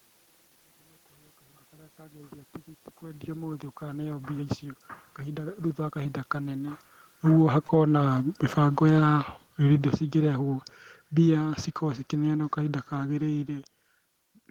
agakorwo mbia ciake nĩekũheo kahinda karĩa kagĩrĩire tikwendia ũmũthĩ ũkaneo mbia icio thutha wa kahinda kanene nĩguo hakorwo na mĩbango ya ũrĩa indo cingĩrehwo, mbia cikorwo cikĩneanwo kahinda kagĩrĩire,